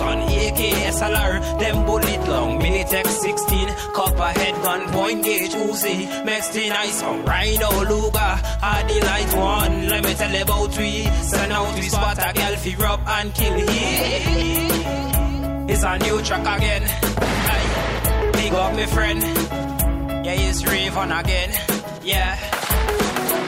gun AK, SLR, them bullet long Minitech 16, copper head gun Point gauge Uzi, MAC-10 ice on Rhino, Luger, Hardy light one Let me tell about we Send out we spot a girl, fi rob and kill he It's a new track again Big up my friend. Yeah, it's Raevon again. Yeah.